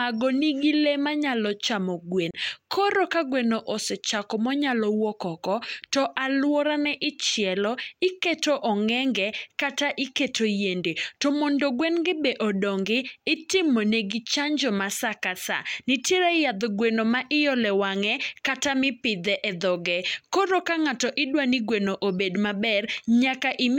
kamago nigi le manyalo chamo gwen. Koro ka gweno osechako monyalo wuok oko, to alwora ne ichielo, iketo ong'enge kata iketo yiende. To mondo gwen gi be odongi, itimo negi chanjo ma sa ka sa. Nitiere yadh gweno ma iolo e wang'e, kata mipidhe e dhoge. Koro ka ng'ato idwani gweno obed maber, nyaka